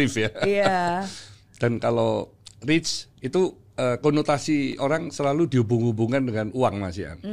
ya. Iya. Dan kalau rich itu uh, konotasi orang selalu dihubung-hubungkan dengan uang Mas ya.